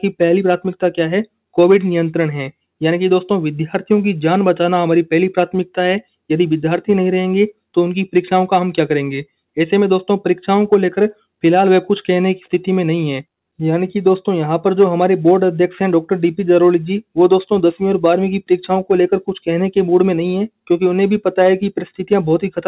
की पहली प्राथमिकता क्या है कोविड नियंत्रण है यानी कि दोस्तों विद्यार्थियों की जान बचाना हमारी पहली प्राथमिकता है यदि विद्यार्थी नहीं रहेंगे तो उनकी परीक्षाओं का हम क्या करेंगे ऐसे में दोस्तों परीक्षाओं को लेकर फिलहाल वह कुछ कहने की स्थिति में नहीं है यानी कि दोस्तों यहाँ पर जो हमारे बोर्ड अध्यक्ष हैं doctor D P Jaroli ji वो दोस्तों दसवीं और बारहवीं की परीक्षाओं को लेकर कुछ कहने के मूड में नहीं है क्योंकि उन्हें भी पता है कि परिस्थितियाँ बहुत ही